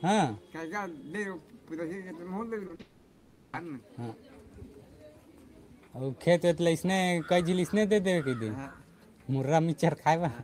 हाँ कर्जा दे रोटी मन हाँ और खेत वेत इसने कई इसने दे दे की दे मुर्रा मिचर खाए